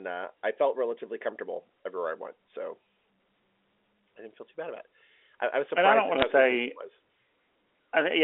uh, I felt relatively comfortable everywhere I went. So I didn't feel too bad about it. I, I was surprised. And I don't want to say. I, yeah,